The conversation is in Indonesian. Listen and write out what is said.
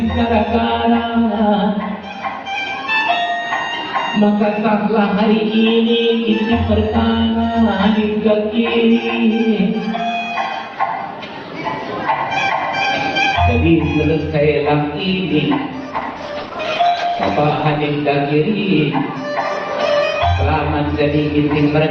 diserahkan, Maka setelah hari ini kita pertama hingga kini Jadi selesai lagi ini Bapak Halim kiri. Selamat jadi intim